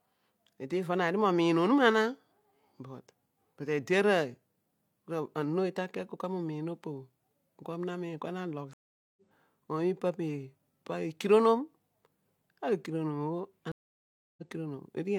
eedi vona dio momiin onuma but ede orooy onon ooy talei agha anegho zeedi deva miia opo bho na logh omoipa bho po ikironom. ekironon obho ana kironon ideghen